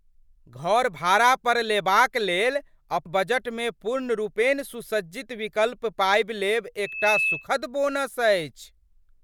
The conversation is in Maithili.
घर भाड़ा पर लेबाक लेल अपन बजटमे पूर्णरूपेण सुसज्जित विकल्प पाबि लेब एकटा सुखद बोनस अछि ।